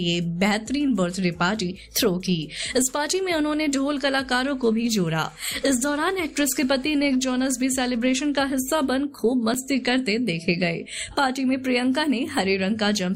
लिए बेहतरीन birthday party throw की इस पार्टी में उन्होंने ढोल कलाकारों को भी जोड़ा इस दौरान एक्ट्रेस के पति निक जोनस भी सेलिब्रेशन का हिस्सा बन खूब मस्ती करते देखे गए पार्टी में प्रियंका ने हरे रंग का